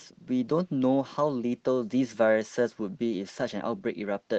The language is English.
we don't know how lethal these viruses would be if such an outbreak erupted